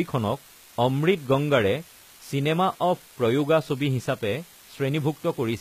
ছবিখনক অমৃত গংগাৰে cinema of Prayoga ছবি হিচাপে শ্ৰেণীভুক্ত কৰিছে।